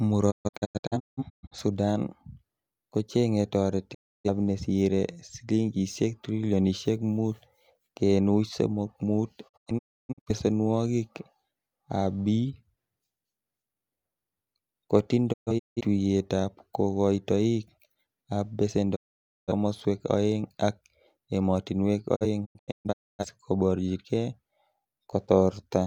Murot Katam Sudan, kochenge toretetab nesire silingisiek trilionisiek mut kenuch somok mut en besenwogik ab bii, kotindoi tuyetab kokoitoik ab besendo komoswek oeng ak emotinwek oeng, en Paris koborchinge kotorta